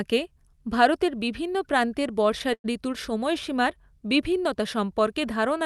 তোমাকে ভারতের বিভিন্ন প্রান্তের বর্ষাঋতুর সময়সীমার বিভিন্নতা সম্পর্কে ধারণা